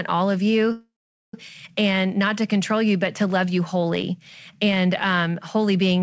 all of you and not to control you, but to love you wholly. And um, wholly being